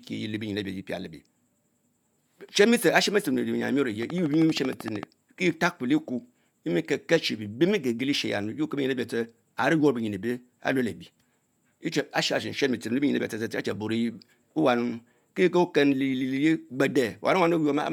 lebienyan mior oyeh yebenyin eshenbitshim leh kie ta bkelekwo, emikelchie bebeh bie mie geh geh lichieya yie benyin ebieng tsch, aree yuor binyin ebeh alue lebi, eshenshen Lebrinyin anh bieten ensanum kie kuner Ken leh liyiel eye gbedee, wanu wanu ama